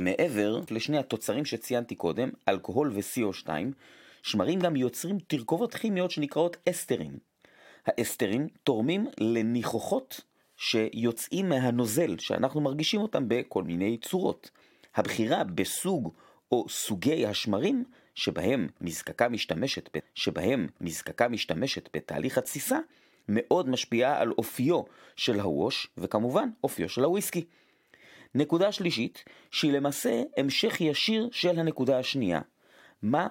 שמעבר לשני התוצרים שציינתי קודם, אלכוהול ו-CO2, שמרים גם יוצרים תרכובות כימיות שנקראות אסתרים. האסתרים תורמים לניחוחות שיוצאים מהנוזל, שאנחנו מרגישים אותם בכל מיני צורות. הבחירה בסוג או סוגי השמרים שבהם נזקקה משתמשת בתהליך התסיסה, מאוד משפיעה על אופיו של הווש, וכמובן אופיו של הוויסקי. נקודה שלישית, שהיא למעשה המשך ישיר של הנקודה השנייה. מה